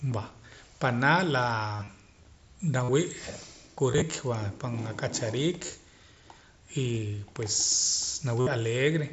Va panaa' laa la nawii' kurik va pan ak'achariik eeh pues nawi' alegre